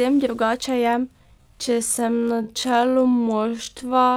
drugače je, če sem na čelu moštva,